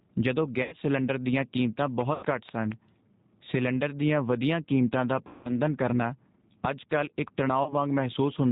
ਜਦੋਂ gas cylinder ਦੀਆਂ ਕੀਮਤਾਂ ਬਹੁਤ ਘੱਟ ਸਨ ਸਿਲੰਡਰ ਦੀਆਂ ਵਧੀਆਂ ਕੀਮਤਾਂ ਦਾ ਪ੍ਰਬੰਧਨ ਕਰਨਾ ਅੱਜ ਕੱਲ੍ਹ ਇੱਕ ਤਣਾਉ ਵਾਂਗ ਮਹਿਸੂਸ